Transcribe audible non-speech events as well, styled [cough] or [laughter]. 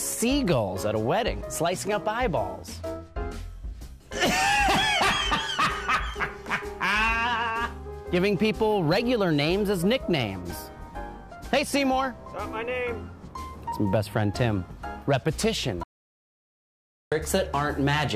seagulls at a wedding, slicing up eyeballs. [laughs] Giving people regular names as nicknames. Hey, Seymour. That's not my name. It's my best friend, Tim. Repetition. tricks that aren't magic.